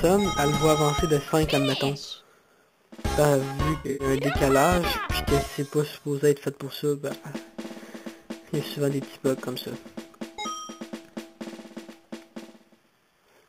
personne, elle voit avancer de 5 admettons bah, vu qu'il y a un décalage, puis que c'est pas supposé être fait pour ça, bah, il y a souvent des petits bugs comme ça.